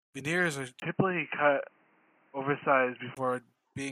Veneers are typically cut oversize before being